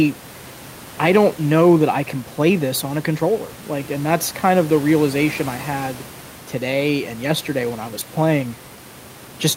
I don't know that I can play this on a controller. Like, and that's kind of the realization I had today and yesterday when I was playing. Just